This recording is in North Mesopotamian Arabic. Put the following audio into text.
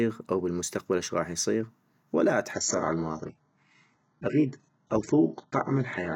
او بالمستقبل اش غاح يصيغ ، ولا اتحسر عالماضي - اغيد اضوق طعم الحياة